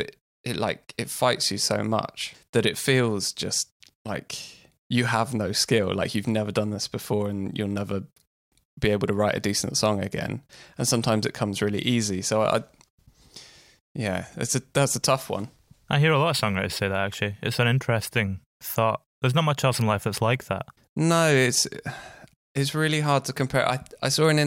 bit it like it fights you so much that it feels just like you have no skill like you've never done this before and you'll never be able to write a decent song again and sometimes it comes really easy so i, yeah it's a that's a tough one i hear a lot of songwriters say that actually it's an interesting thought there's not much else in life that's like that no it's it's really hard to compare i i saw an